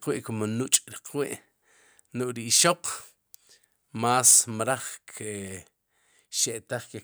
qwi'kum nuch'ri qwi' noj ri ixoj más mroj, ke xétaj ke